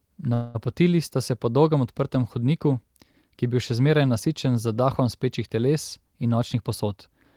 Napotili sta se po dolgem odprtem hodniku, ki je bil še zmeraj nasičen z zadahom spečih teles in nočnih posod,